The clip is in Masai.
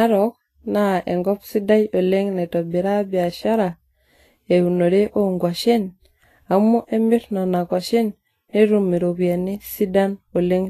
narok naa enkop sidai oleng naitobiraa biashara. teunore oo nkuashen. amu emir nena kuashen, netum iropiyiani sidan oleng